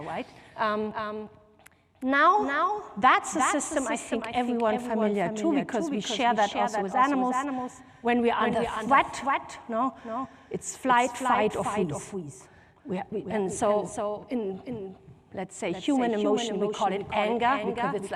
right? Um, now, that's a system I think everyone familiar to because we share that also with animals. When we're under threat, no? It's flight, fight, or freeze. We, we, and so in, let's say, human emotion, we call it anger because